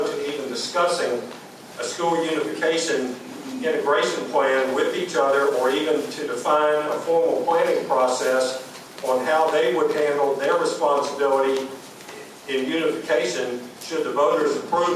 to even discussing a school unification integration plan with each other or even to define a formal planning process on how they would handle their responsibility in unification should the voters approve